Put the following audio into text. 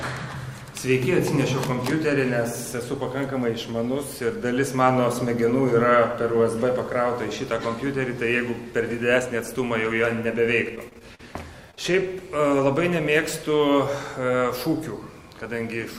Sveiki, atsinešiau kompiuterį, nes esu pakankamai išmanus ir dalis mano smegenų yra per USB pakrauta į šitą kompiuterį, tai jeigu per didesnį atstumą jau jo nebeveiktų. Šiaip e, labai nemėgstu e, šūkių, kadangi